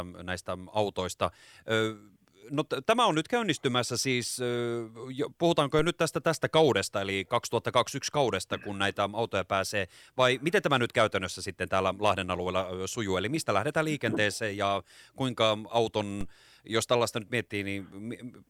näistä autoista no tämä on nyt käynnistymässä siis, puhutaanko jo nyt tästä tästä kaudesta, eli 2021 kaudesta, kun näitä autoja pääsee, vai miten tämä nyt käytännössä sitten täällä Lahden alueella sujuu, eli mistä lähdetään liikenteeseen ja kuinka auton, jos tällaista nyt miettii, niin